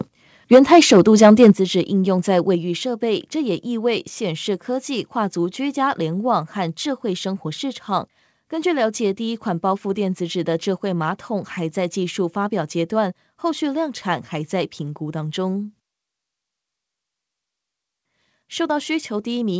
元泰首度将电子纸应用在卫浴设备，这也意味显示科技跨足居家联网和智慧生活市场。根据了解，第一款包覆电子纸的智慧马桶还在技术发表阶段，后续量产还在评估当中。受到需求低迷